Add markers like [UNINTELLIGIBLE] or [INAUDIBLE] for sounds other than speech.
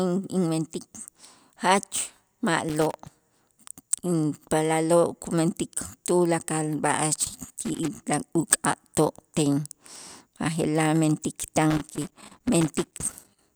in- inmentik jach ma'lo' inpaalaloo' kumentik tulakal b'a'ax ti [UNINTELLIGIBLE] uk'atoo'ten b'aje'laj mentik tan kimentik